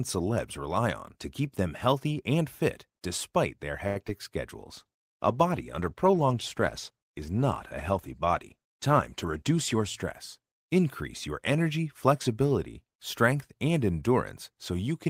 celebs rely on to keep them healthy and fit despite their hectic schedules. A body under prolonged stress is not a healthy body. Time to reduce your stress. Increase your energy, flexibility, strength, and endurance so you can